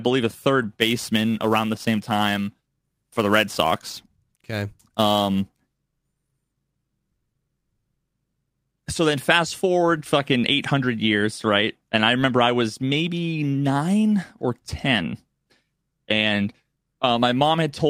believe, a third baseman around the same time for the Red Sox. Okay. Um. So then, fast forward fucking eight hundred years, right? And I remember I was maybe nine or ten, and uh, my mom had